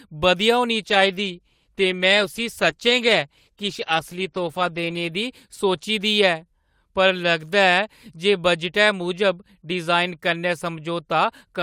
बधिया होनी चाहिदी ते में उस्सी सच्चें गै किश असली तोह्फा देने दी सोची दी ऐ। पर लगदा ऐ जे बजटै मूजब डिजाइन कन्नै समझौता